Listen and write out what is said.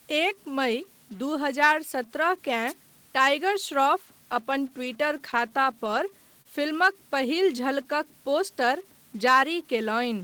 एक मइ दू हजार सत्रहकेँ टाइगर श्रॉफ अपन ट्विटर खाता पर फिल्मक पहिल झलकक पोस्टर जारी कयलनि।